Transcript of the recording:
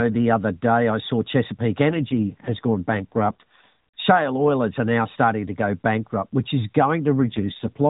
the other day I saw Chesapeake Energy has gone bankrupt. Shale oilers are now starting to go bankrupt, which is going to reduce supply.